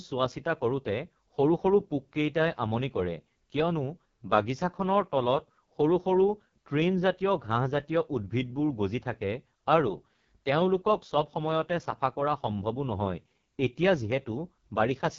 চোৱা-চিতা কৰোঁতে সৰু সৰু পোককেইটাই আমনি কৰে কিয়নো বাগিচাখনৰ তলত সৰু সৰু তৃণজাতীয় ঘাহঁজাতীয় উদ্ভিদবোৰ গজি থাকে আৰু তেওঁলোকক চব সময়তে চাফা কৰা সম্ভৱো নহয় এতিয়া যিহেতু বাৰিষা